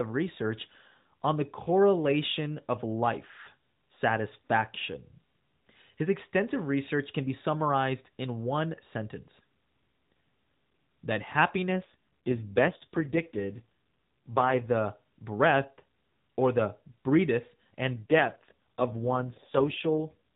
of research on the correlation of life satisfaction. His extensive research can be summarized in one sentence that happiness is best predicted by the breadth or the breedeth and depth of one's social